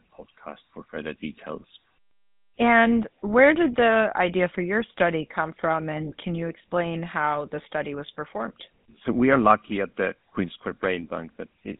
podcast for further details. And where did the idea for your study come from? And can you explain how the study was performed? So we are lucky at the Queen Square Brain Bank that it's